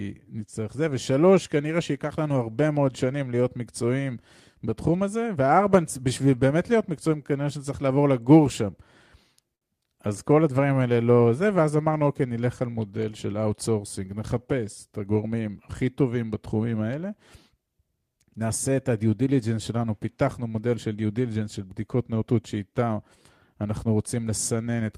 כי נצטרך זה. ושלוש, כנראה שייקח לנו הרבה מאוד שנים להיות מקצועיים בתחום הזה. וארבע, בשביל באמת להיות מקצועיים, כנראה שצריך לעבור לגור שם. אז כל הדברים האלה לא זה, ואז אמרנו, אוקיי, נלך על מודל של אאוטסורסינג, נחפש את הגורמים הכי טובים בתחומים האלה. נעשה את הדיו דיליג'נס שלנו, פיתחנו מודל של דיו דיליג'נס של בדיקות נאותות שאיתה אנחנו רוצים לסנן את